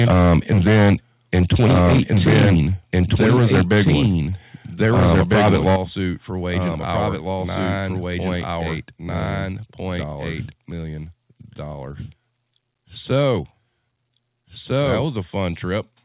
Um, and then in 2018, there was their big one, um, a private lawsuit for wage and hour, 9.8 million dollars. So that was a fun trip.